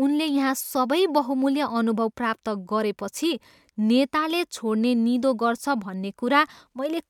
उनले यहाँ सबै बहुमूल्य अनुभव प्राप्त गरेपछि, नेताले छोड्ने निधो गर्छ भन्ने कुरा मैले